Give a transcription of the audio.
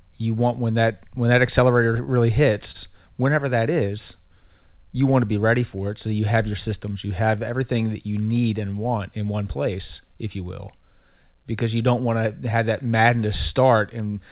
you want when that when that accelerator really hits, whenever that is, you want to be ready for it so you have your systems, you have everything that you need and want in one place, if you will. Because you don't want to have that madness start and